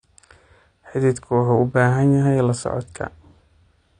Xididku wuxuu u baahan yahay la socodka.